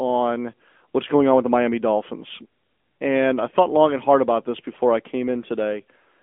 on what's going on with the Miami Dolphins. And I thought long and hard about this before I came in today